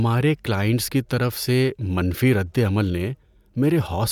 ہمارے کلائنٹس کی طرف سے منفی رد عمل نے میرے حوصلے